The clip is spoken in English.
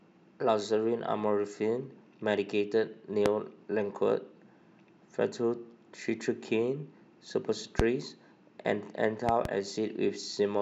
Loceryl Amorolfine Medicated Nail Lacquer Faktu Cinchocaine Suppositories and Antacid with